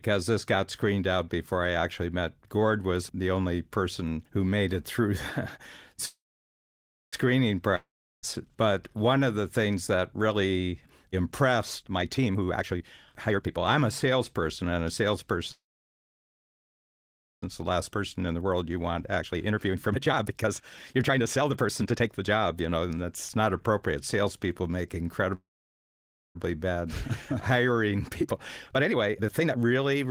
because this got screened out before I actually met Gord, was the only person who made it through. screening process. But one of the things that really impressed my team, who actually Hire people. I'm a salesperson, and a salesperson's the last person in the world you want actually interviewing from a job because you're trying to sell the person to take the job, you know, and that's not appropriate. Salespeople make incredibly bad hiring people. But anyway, the thing that really,